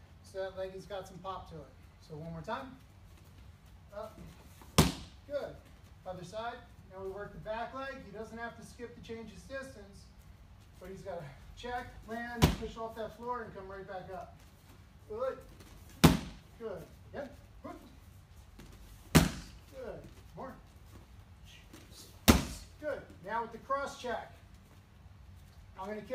So that leg has got some pop to it. So one more time. Up. Good. Other side. Now we work the back leg. He doesn't have to skip to change his distance, but he's got to check, land, push off that floor, and come right back up. Good. Good. Yep. Now with the cross check, I'm going to kick